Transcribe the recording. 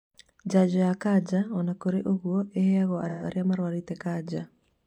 Njanjo cia kanja, ona kũrĩ ũguo, iheagwo arĩa marwarĩte kanja